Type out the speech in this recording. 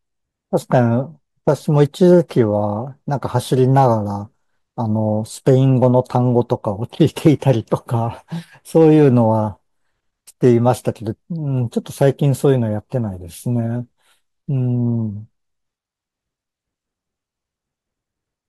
確かに、私も一時期は、なんか走りながら、あの、スペイン語の単語とかを聞いていたりとか、そういうのはしていましたけど、うん、ちょっと最近そういうのやってないですね。うん、